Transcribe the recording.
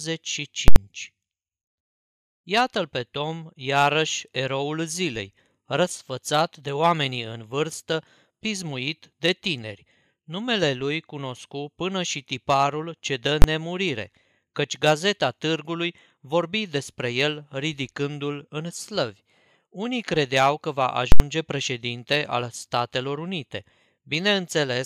25 Iată-l pe Tom, iarăși eroul zilei, răsfățat de oamenii în vârstă, pismuit de tineri. Numele lui cunoscu până și tiparul ce dă nemurire, căci gazeta târgului vorbi despre el ridicându-l în slăvi – unii credeau că va ajunge președinte al Statelor Unite, bineînțeles